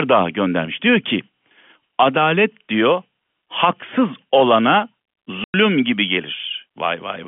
Erdağ göndermiş. Diyor ki: "Adalet diyor haksız olana zulüm gibi gelir. Vay vay